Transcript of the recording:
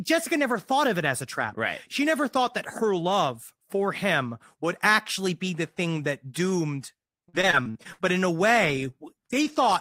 Jessica never thought of it as a trap. Right. She never thought that her love for him would actually be the thing that doomed them. But in a way, they thought